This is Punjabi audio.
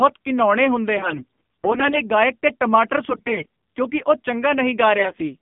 ਬਹੁਤ ਘਿਣਾਉਣੇ ਹੁੰਦੇ ਹਨ। ਉਨ੍ਹਾਂ ਨੇ ਗਾਇਕ 'ਤੇ ਟਮਾਟਰ ਸੁੱਟੇ ਕਿਉਂਕਿ ਉਹ ਚੰਗਾ ਨਹੀਂ ਗਾ ਰਿਹਾ ਸੀ।